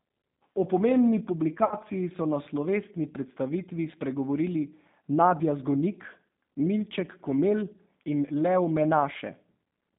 O pomembni publikaciji so na slovesni predstavitvi spregovorili Nadja Zgonik, Milček Komelj in Lev Menaše.